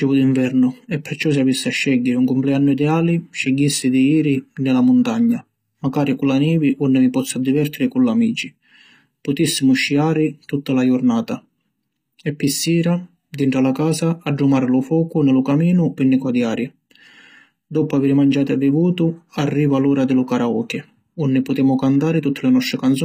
di nvernu e perciò si avissi a scegghiri un cumpleannu ideali, scigghissi di jiri ni la muntagna, macari cu la nivi unni mi pozzu divertiri cu l’amici. Putissimu sciari tutta la jurnata e pi sira dintra la casa addumari lu focu ni lu caminu pi ni quadiari. Doppu aviri manciatu e vivutu, arriva l’ura di lu karaoke unni putemu cantari tutti li nostri canzuni